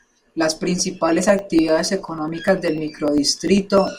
Las principales actividades económicas del microdistrito